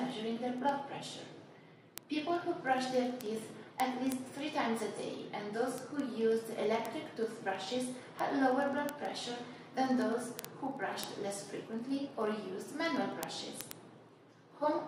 measuring their blood pressure people who brush their teeth at least three times a day and those who used electric toothbrushes had lower blood pressure than those who brushed less frequently or used manual brushes. Home